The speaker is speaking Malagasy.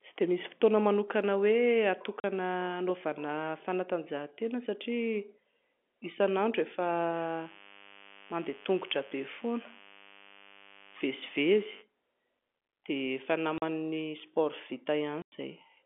Tsy dia misy fotoana manokana hoe hatokana hanaovana fanatanjahan-tena satria isan'andro efa mandeha an-tongotra be foana, mivezivezy, dia efa naman'ny sport vita ihany izay